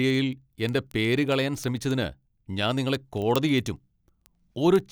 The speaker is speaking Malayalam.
മീഡിയയിൽ എന്റെ പേര് കളയാൻ ശ്രമിച്ചതിന് ഞാൻ നിങ്ങളെ കോടതി കേറ്റും. ഓരോ